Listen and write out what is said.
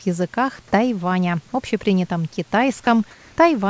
языках Тайваня, общепринятом китайском,